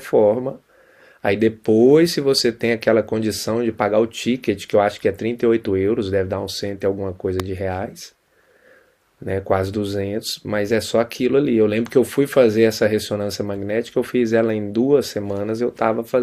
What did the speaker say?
forma. Aí depois, se você tem aquela condição de pagar o ticket, que eu acho que é 38 euros, deve dar um cento e alguma coisa de reais, né, quase duzentos mas é só aquilo ali. Eu lembro que eu fui fazer essa ressonância magnética, eu fiz ela em duas semanas, eu estava